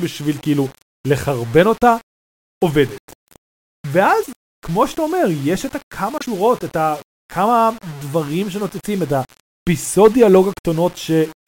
בשביל כאילו לחרבן אותה, עובדת. ואז, כמו שאתה אומר, יש את הכמה שורות, את הכמה דברים שנוצצים, את הפיסות דיאלוג הקטנות שכן